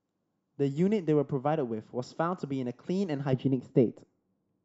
the unit they were provided with was found to be in a clean and hygienic state